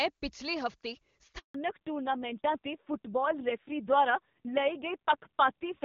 ਪਿਛਲੇ ਹਫ਼ਤੇ ਸਥਾਨਕ ਟੂਰਨਾਮੈਂਟਾਂ 'ਤੇ ਫੁੱਟਬਾਲ ਰੈਫਰੀ ਦੁਆਰਾ ਲਏ ਗਏ ਪੱਖਪਾਤੀ